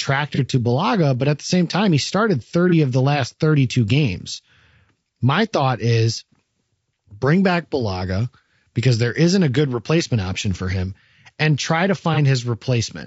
detractor to Bulaga, but at the same time, he started 30 of the last 32 games. My thought is bring back Bulaga because there isn't a good replacement option for him and try to find his replacement.